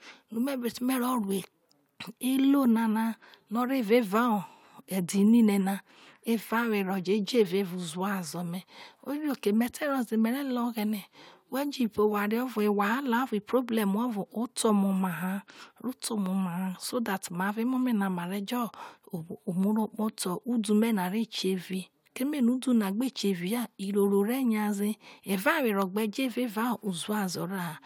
uroke me te roze me ve le ino oghene whe jo ewahala ovo hayo iproble ovo ote ome oma ha ote ome oma ha ute ome oma ha